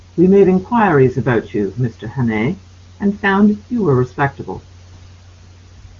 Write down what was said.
We made inquiries about you, Mr Hannay, and found you were respectable.